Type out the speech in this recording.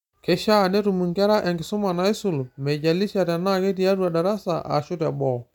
Keishaa netum inkera enkisuma naisul, meijalisha tenaa ketiatua darasa ashu teboo.